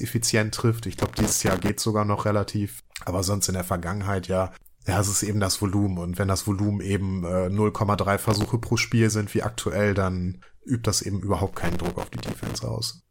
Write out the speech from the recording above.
effizient trifft. Ich glaube, dieses Jahr geht sogar noch relativ. Aber sonst in der Vergangenheit ja ja, es ist eben das Volumen. Und wenn das Volumen eben äh, 0,3 Versuche pro Spiel sind wie aktuell, dann übt das eben überhaupt keinen Druck auf die Defense aus.